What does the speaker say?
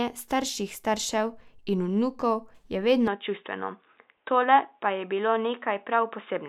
starših staršev in vnukov je vedno čustveno, tole pa je bilo nekaj prav posebnega.